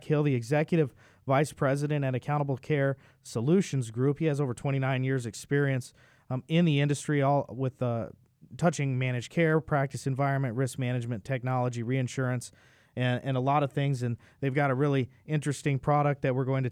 Hill, the executive vice president at Accountable Care Solutions Group. He has over 29 years' experience um, in the industry, all with uh, touching managed care, practice environment, risk management, technology, reinsurance, and, and a lot of things. And they've got a really interesting product that we're going to